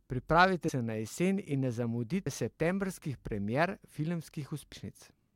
Pripravite se na jesen in ne zamudite septembrskih premier filmskih uspešnic!